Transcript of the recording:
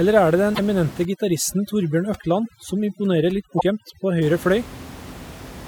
Eller er det den eminente gitaristen Torbjørn Økland, som imponerer litt bortgjemt på høyre fløy.